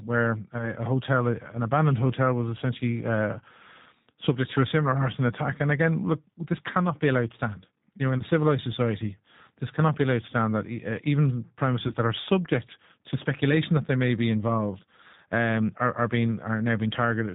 where a, a hotel, an abandoned hotel, was essentially. Uh, subject to a similar arson attack. And again, look, this cannot be allowed to stand. You know, in civilized society, this cannot be allowed to stand that uh, even premises that are subject to speculation that they may be involved um, are, are, being are now being targeted.